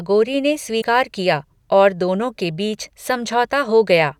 नागोरी ने स्वीकार किया और दोनों के बीच समझौता हो गया।